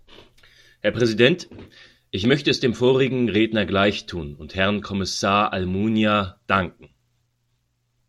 Herr Präsident, ich möchte es dem vorigen Redner gleichtun und Herrn Kommissar Almunia danken.